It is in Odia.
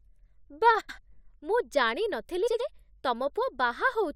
ବାଃ! ମୁଁ ଜାଣି ନଥିଲି ଯେ ତମ ପୁଅ ବାହା